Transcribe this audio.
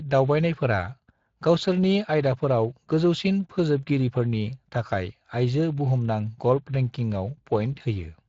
दावबायनायफोरा गावसोरनि आयदाफोराव गोजौसिन फोजोबगिरिफोरनि थाखाय आयजो बुहुमनां गल्फ रेंकिंआव पइन्ट होयो।